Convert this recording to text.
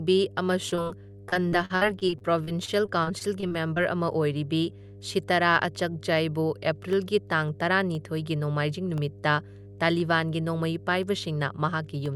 ꯑꯃꯁꯨꯡ ꯀꯟꯗꯥꯍꯔꯒꯤ ꯄ꯭ꯔꯣꯕꯤꯟꯁ꯭ꯌꯦꯜ ꯀꯥꯎꯟꯁꯤꯜꯒꯤ ꯃꯦꯝꯕꯔ ꯑꯃ ꯑꯣꯏꯔꯤꯕꯤ, ꯁꯤꯇꯥꯔꯥ ꯑꯆꯛꯖꯥꯏꯕꯨ ꯑꯦꯄ꯭ꯔꯤꯜꯒꯤ ꯇꯥꯡ ꯇꯔꯥꯅꯤꯊꯣꯢꯒꯤ ꯅꯣꯡꯃꯥꯢꯖꯤꯡ ꯅꯨꯃꯤꯠꯇ ꯇꯥꯂꯤꯕꯥꯟꯒꯤ ꯅꯣꯡꯃꯩ ꯄꯥꯢꯕꯁꯤꯡꯅ ꯃꯍꯥꯛꯀꯤ